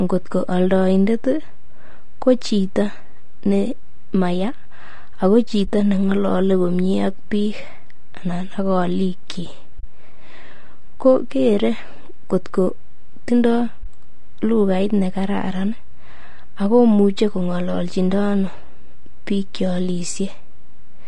ngot ko oldoindet ko chito nemaya, ako neng'olole ak biik anan ko olikyik, ko kere kot ko tindo lugait nekararan akomuche kong'ololjindo ano biik cheolisye,